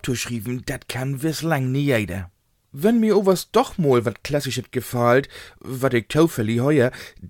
abzuschrieven, dat kann wis lang nie jeder. Wenn mir owas doch mal wat Klassisches gefällt, wat ich taufällig heuer,